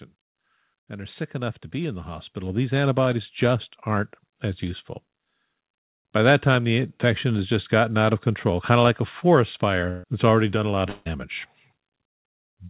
and are sick enough to be in the hospital, these antibodies just aren't as useful. By that time, the infection has just gotten out of control, kind of like a forest fire that's already done a lot damage.